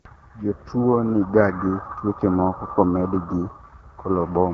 jotuwo nigagi tuoche moko komed gi coloboma